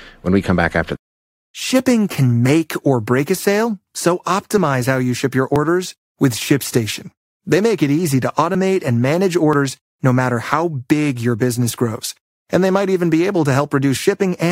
when we come back after. Shipping can make or break a sale, so optimize how you ship your orders with ShipStation. They make it easy to automate and manage orders no matter how big your business grows. And they might even be able to help reduce shipping and